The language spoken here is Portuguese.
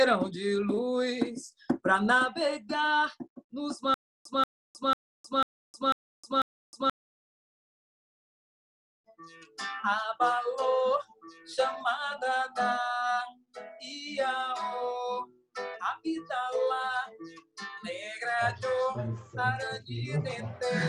de Luz, para navegar nos Abalou, chamada da Iaô, Abidalá, Negra de Arandidente,